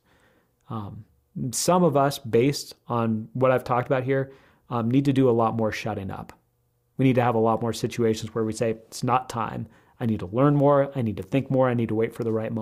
Um, some of us, based on what I've talked about here, um, need to do a lot more shutting up. We need to have a lot more situations where we say, it's not time. I need to learn more. I need to think more. I need to wait for the right